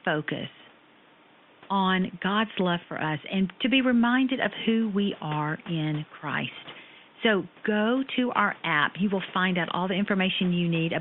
refocus on God's love for us and to be reminded of who we are in Christ. So go to our app. You will find out all the information you need